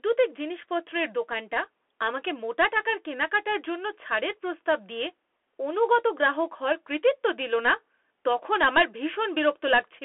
বৈদ্যুতিক জিনিসপত্রের দোকানটা আমাকে মোটা টাকার কেনাকাটার জন্য ছাড়ের প্রস্তাব দিয়ে অনুগত গ্রাহক হওয়ার কৃতিত্ব দিল না, তখন আমার ভীষণ বিরক্ত লাগছিল।